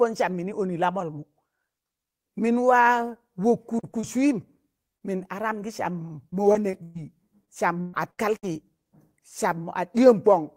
pọn sam mịnị onị lamọlmụ, mịn waa wọkkụd kụs wịịm mịn adam gị sam mọwa nẹb wịị, sam mọ ad kalkịị, sam mọ ad ɗịyọm kọn,